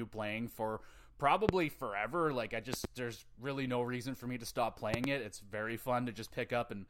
playing for probably forever. Like I just there's really no reason for me to stop playing it. It's very fun to just pick up and